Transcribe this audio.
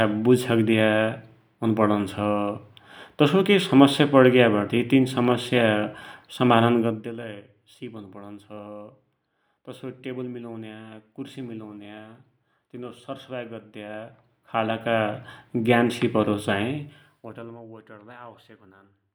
वुझीसक्द्द्या, हुन पटुन्छ। तसोइ केह समस्या पडिग्यावटे तिन समस्या समाधान गद्द्यालै सिप हुन पडुन्छ, तसोइ टेवुल मिलुन्या, कुर्सि मिलन्या, तनरो सरसफाई गद्द्या, खालका ज्ञान सिप चाहि होटलमा वेटरलाई आवश्यक हुनान।